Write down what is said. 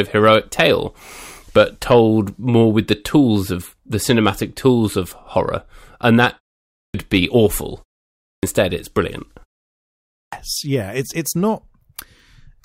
of heroic tale, but told more with the tools of the cinematic tools of horror. And that could be awful, instead it's brilliant. Yes, yeah, it's it's not